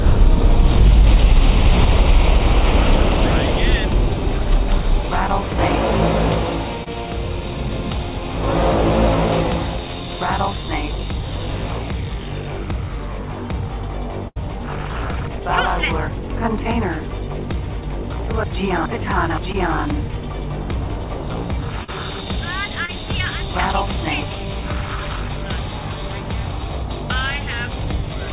container. To a Gian, Itana, Gian.